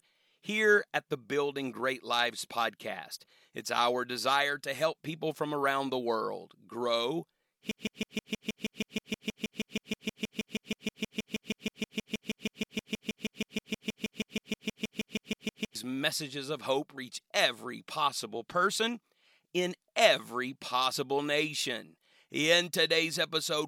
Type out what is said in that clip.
here at the Building Great Lives podcast. It's our desire to help people from around the world grow, these messages of hope reach every possible person in every possible nation. In today's episode,